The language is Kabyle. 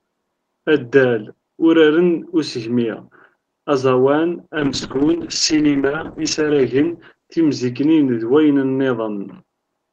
Addal, uraren n usegmi, aẓawan, amezgun, ssinima, isaragen, timziknin d wayen-nniḍen.